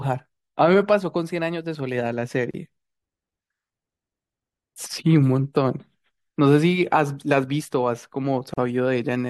A mí me pasó con Cien años de soledad la serie. Sí, un montón. No sé si has, la has visto o has como sabido de ella en